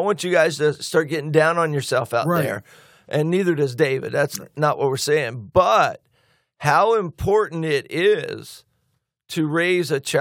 want you guys to start getting down on yourself out right. there and neither does david that's not what we're saying but how important it is to raise a